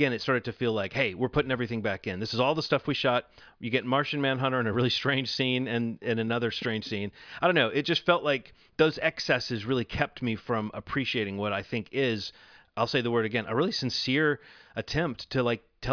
again, it started to feel like, hey, we're putting everything back in. This is all the stuff we shot. You get Martian Manhunter in a really strange scene and and another strange scene. I don't know. It just felt like those excesses really kept me from appreciating what I think is I'll say the word again, a really sincere attempt to like tell